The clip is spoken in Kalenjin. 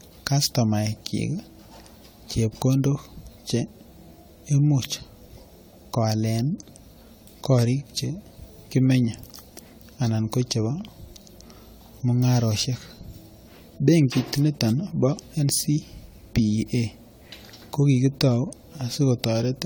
kastomaekyik chepkondok Che Imuch koalen korik Che kimenye anan ko chebo mungarosiek benkit niton bo NCBA ko kitou asi kotoret